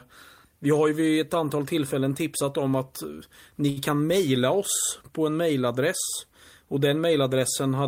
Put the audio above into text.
vi har ju vid ett antal tillfällen tipsat om att eh, ni kan mejla oss på en mejladress. Och den mejladressen hade